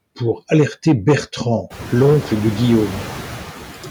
pour alerter Bertrand, l'oncle de Guillaume.